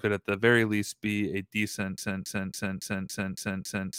could, at the very least, be a decent